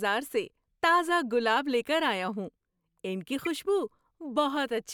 سے تازہ گلاب لے کر آیا ہوں۔ ان کی خوشبو بہت